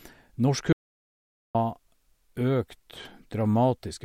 Norskkursene, har økt dramatisk